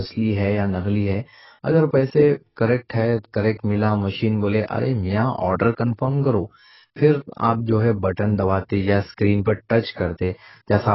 اصلی ہے یا نقلی ہے اگر پیسے کریکٹ ہے، کریکٹ ملا مشین بولے ارے میاں آرڈر کنفرم کرو پھر آپ جو ہے بٹن دباتے یا سکرین پر ٹچ کرتے جیسا